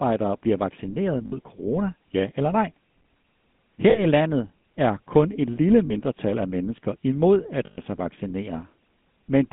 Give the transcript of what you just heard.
medarbejdere bliver vaccineret corona, ja eller nej? Her i landet er kun et lille mindretal af mennesker imod at sig vaccinere. Men